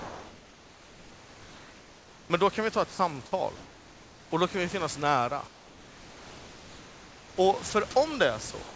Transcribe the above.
men då kan vi ta ett samtal och då kan vi finnas nära. Och för om det är så